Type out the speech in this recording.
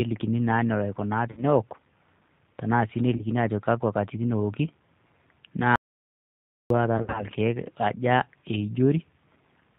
nelikini naa nolo aikunaa teneok, tanaa si nelikini ajoki kakwa katitin ewoki, naa tanaa irkeek aja eijori,